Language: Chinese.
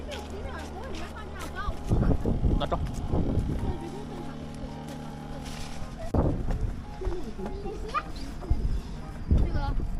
便放拿着。这个